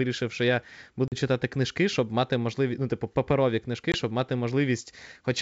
вирішив, що я буду читати книжки, щоб мати можливість, ну, типу, паперові книжки, щоб мати можливість, хоча